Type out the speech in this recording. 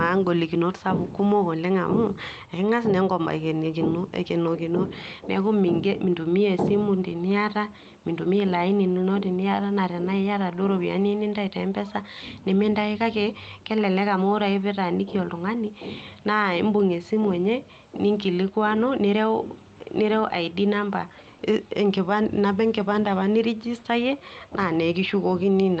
ing'olikinot kumok oleng, amu eking'aas naa enkop ayenikino, neku mintumia esimu tenimiata, mintumia ilo aini lino tenaa iyata duo iropiyiani niata te mpesa. nimintayu kake kelelek amu ore ake pee itaaniki oltung'ani naa imbung' esimu enye, nireu id number inamba enkipande apa nirigistayie naa nikishukokini